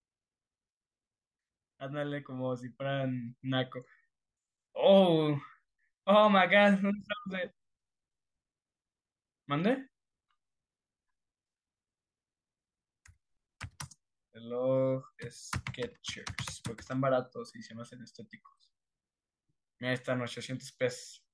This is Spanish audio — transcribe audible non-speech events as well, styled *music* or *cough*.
Ándale como si fueran naco. Oh, oh my God. *laughs* ¿Mande? Reloj Skechers, porque están baratos y se me hacen estéticos. Mira, están 800 pesos,